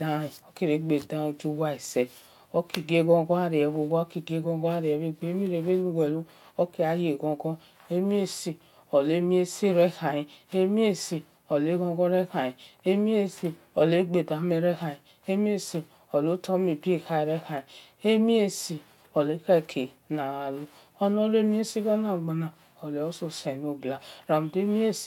okigie ghon ghon gjarie bhu wa oki gie ghon gho gjare bhegbe eba weki relu okigjale ghon ghon emiesi olemhiesi rekance imhiesi ole gjon ghon reghane emiesi olegbe damhen rekhanle onoluemiesi bhonagbona ososelobua ran demhiesi